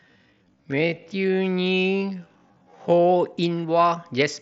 Matthew Ngui Ho Yen Wah